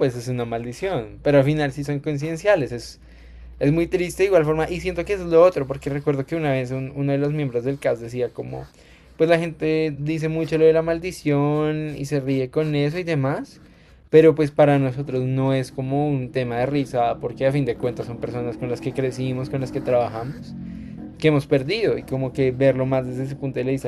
pues es una maldición. Pero al final sí son coincidenciales, es es muy triste de igual forma y siento que eso es lo otro, porque recuerdo que una vez un- uno de los miembros del cast decía como, pues la gente dice mucho lo de la maldición y se ríe con eso y demás, pero pues para nosotros no es como un tema de risa, porque a fin de cuentas son personas con las que crecimos, con las que trabajamos, que hemos perdido y como que verlo más desde ese punto de vista,